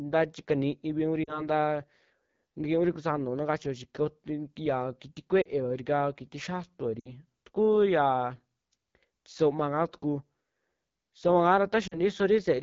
nta tii kanii vinkuri, taa ntikiiunri kusanau naa kachio chi kotiya ya kitii kuue'e va kurika, kitii xiiatua kuri, tukuu yaa tasooma kaa tuku, tisooma kara ta ntisoori se'eri